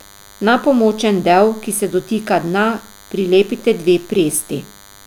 Na pomočen del, ki se dotika dna, prilepite dve presti.